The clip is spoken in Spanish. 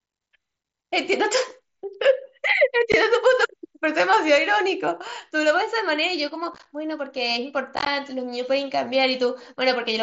Entiendo tu, entiendo tu punto, pero es demasiado irónico. Tú lo ves de manera y yo como, bueno, porque es importante, los niños pueden cambiar y tú, bueno, porque yo lo